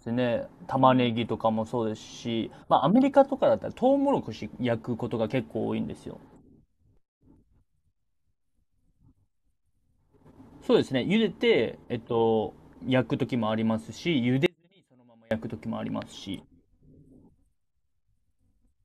すね。玉ねぎとかもそうですし、まあ、アメリカとかだったら、トウモロコシ焼くことが結構多いんですよ。そうですね。茹でて、えっと、焼く時もありますし、茹で焼く時もありますし、